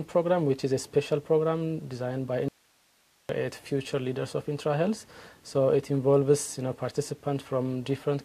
program, which is a special program designed by create future leaders of IntraHealth. So it involves, you know, participants from different